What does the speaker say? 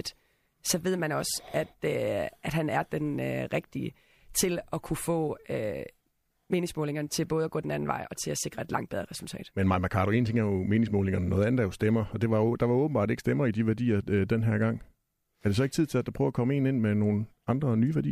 så ved man også, at, øh, at han er den øh, rigtige til at kunne få øh, meningsmålingerne til både at gå den anden vej og til at sikre et langt bedre resultat. Men Maja Mercado, en ting er jo meningsmålingerne, noget andet er jo stemmer, og det var jo, der var åbenbart ikke stemmer i de værdier øh, den her gang. Er det så ikke tid til, at der prøver at komme en ind med nogle andre nye værdier?